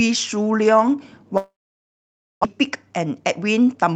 Wee Shoo Leong Pick and Edwin